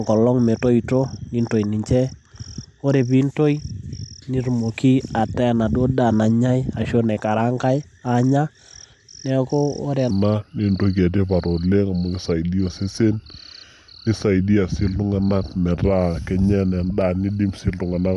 enkolong' metoito. Nintoi ninche. Ore pintoi, netumoki ataa enaduo daa nanyai, ashu enaikaraankai aanya. Neeku ore ena na entoki etipat oleng' amu kisaidia osesen, nisaidia si iltung'anak metaa kenya endaa. Nidim si iltung'anak